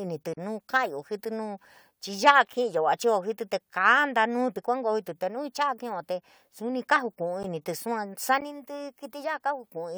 inití nuu ka'ayo jití, nu ichi ya'a ki'iyo achio jítí tee kantanuutí kaunkoyotí, te nuu cha'a kio suni kajuku'uinití, sua sanii inn tí'í kítí ya'a kajuku'uini.